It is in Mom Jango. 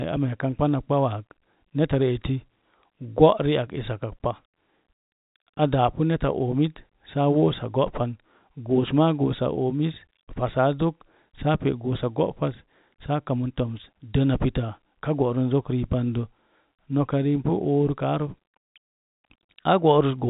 mee kamɓa naɓɓa waag netta rieti go'riakesakakpa a daapu netta oomit saa wo'ossa go'pan goosma goosa omis fasa zok saa pe’ goosa go'pas saa kamin toms dəna pina ka kamən zok riipandə noka riik ipu oorəkarə a go'rus